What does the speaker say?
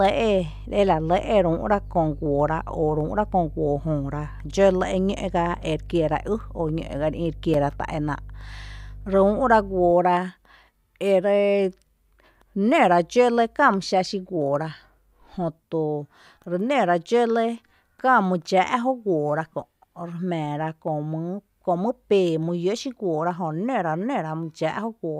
jmíií’ lɇ ere úu’ra köö guoora o re úu’ra köö guoo jööra dxǿ lɇ ñǿ’ gá ere kiera köö ý o ñǿ’ gá ere ïï’rekiera ta é náa’. Reúu’ra guoora ere nǿ ra dxǿ lɇ kää mý xaa’ xí guoora jötu re nǿ ra dxǿ lɇ kää mý dxáa’ joguoora kö, re jmⱥⱥ ra Kó mý pee mý yǿǿ xí guoora jö re nǿra re nǿra mý dxáa’ jö guoora